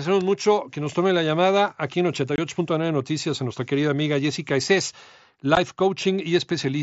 agradecemos mucho que nos tome la llamada aquí en 88.9 Noticias a nuestra querida amiga Jessica Esés, life coaching y especialista